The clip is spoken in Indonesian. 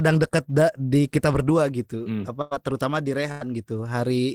sedang dekat di kita berdua gitu. Hmm. Apa terutama di Rehan gitu. Hari